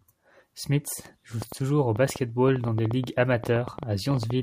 Smits joue toujours au basket-ball dans des ligues amateurs à Zionsville,